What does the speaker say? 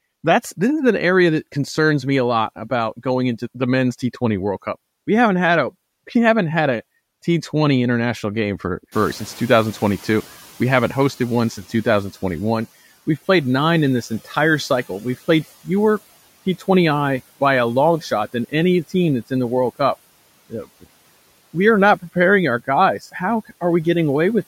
that's this is an area that concerns me a lot about going into the men's T20 World Cup. We haven't had a we haven't had a T20 international game for, for since 2022. We haven't hosted one since 2021. We've played nine in this entire cycle. We've played fewer T20I by a long shot than any team that's in the World Cup. We are not preparing our guys. How are we getting away with